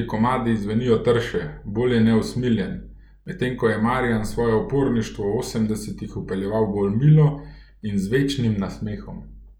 komadi zvenijo trše, bolj je neusmiljen, medtem ko je Marjan svoje uporništvo v osemdesetih vpeljeval bolj milo in z večnim nasmehom.